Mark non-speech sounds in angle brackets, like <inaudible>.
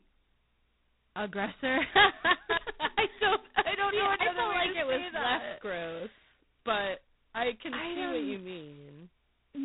aggressor. <laughs> I don't. I don't See, know. I felt like it was that. less gross, but I can I see what you mean.